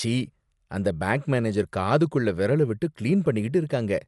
ச்சீ! அந்த bank manager காதுக்குள்ள விரல விட்டு கிளீன் பண்ணிக்கிட்டு இருக்காங்க.